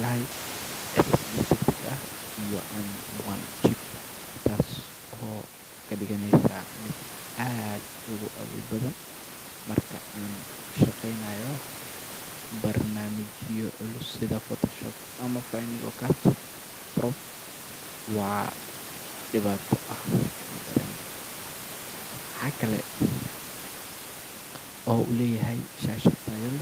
jeclahay ssd dagdeg aah iyo m1 cheap taaso oo kadiganeysa miid aad uga awood badan marka anku shaqeynayo barnamijyo culus sidaa photoshop ama final cast prob waa dhiibato aah madareemo. waxa kaale oo uu leyahay shashaad taayo